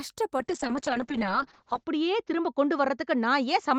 கஷ்டப்பட்டு சமைச்சு அனுப்பினா அப்படியே திரும்பக் கொண்டு வர்றதுக்கு நான் ஏன்